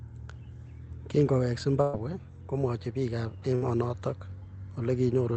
Kingowek Zimbabwe, kimwachi bik ab emonotok olekinyorundo